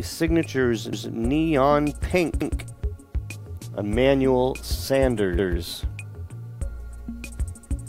Signatures Neon Pink, Emmanuel Sanders.